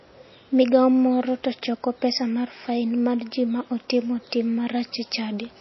Migao moro to choko pesa mar fain mar ji ma otimo tim marach e chadi.